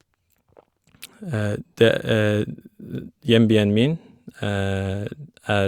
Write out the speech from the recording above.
det Hjembyen min er